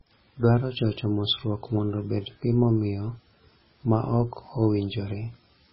dwaro chocho mosruok mondo obed gimomiyo ma ok owinjore